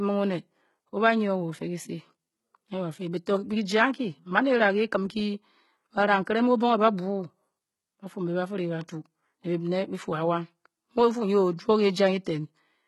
ming o ned o-ba nyie owo o-fe ki se anyi wo afe Be to, kijie ankii. m man era ge ki kim kii banra nkere mu obonghe. Ba a-buu ba-fuu mbe ba a fě bá-tú nè bè bi nè bí fuu awang, mu o-ja, èné ke